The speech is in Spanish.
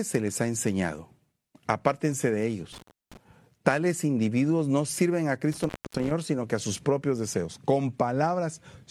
se les ha enseñado. Apártense de ellos. Tales individuos no sirven a Cristo Señor, sino que a sus propios deseos. Con palabras